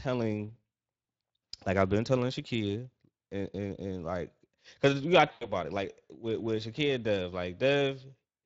telling, like I've been telling Shakia, and, and, and like, cause you gotta about it. Like with with Shakia Dev, like Dev,